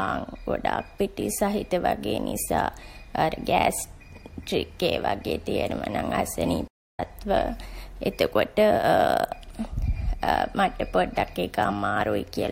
පාන් ගොඩාක් පිටි සහිත වගේ නිසා අර ගෑස්‌ට්‍රික් ඒ වගේ තියෙනවා නම් අසනීප තත්ත්ව එතකොට මට පොඩ්ඩක් ඒක අමාරුයි කියලා